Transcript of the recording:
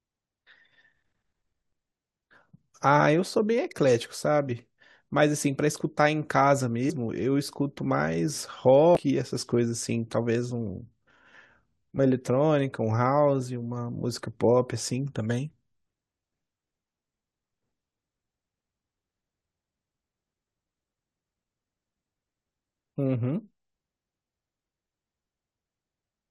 Ah, eu sou bem eclético, sabe? Mas assim, pra escutar em casa mesmo, eu escuto mais rock, essas coisas assim, talvez um- uma eletrônica, um house, uma música pop assim também. Uhum,